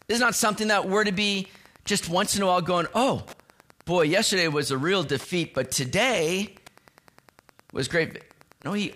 This is not something that we're to be just once in a while going, oh, boy, yesterday was a real defeat, but today was great. No, he